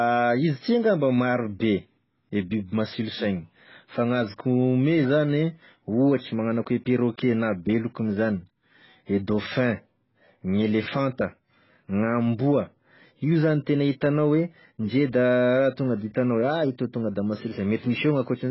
Izy ity ngamba marobe, e biby masilo saigny, fa gn'azoko ome zany e ohatry magnano ako e perroquet na belokony zany, e dauphin, gn' elefanta, gn'amboa, io zany tena hitanao hoe ndre da raha tonga da hitanao ah itoa tonga da masilo say, mety miseho gn'ankoatran'izay